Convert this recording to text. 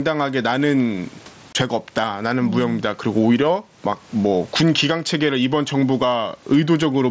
당당하게 나는 죄가 없다. 나는 음. 무혐의다. 그리고 오히려 막 뭐 군 기강 체계를 이번 정부가 의도적으로